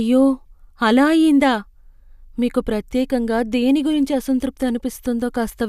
అయ్యో అలా అయిందా. మీకు ప్రత్యేకంగా దేని గురించి అసంతృప్తి అనిపిస్తోందో కాస్త